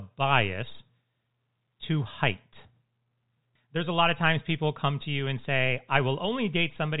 bias to height there's a lot of times people come to you and say, I will only date somebody